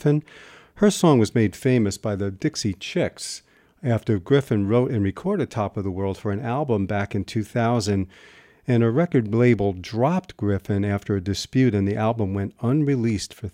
Her song was made famous by the Dixie Chicks after Griffin wrote and recorded Top of the World for an album back in 2000. And a record label dropped Griffin after a dispute, and the album went unreleased for